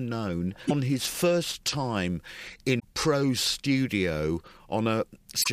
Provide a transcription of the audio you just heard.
unknown on his first time in pro studio on a session